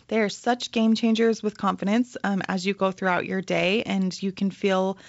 They are such game changers with confidence um, as you go throughout your day, and you can feel